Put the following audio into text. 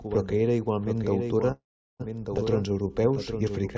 cubana però que era igualment deutora patrons europeus i